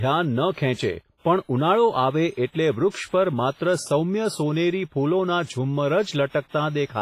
ધ્યાન ન ખેંચે, પણ ઉનાળો આવે એટલે વૃક્ષ પર માત્ર સૌમ્ય સોનેરી ફૂલોનાં ઝુમ્મરજ લટકતાં દેખાય.